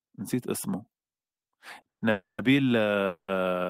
نسيت اسمه نبيل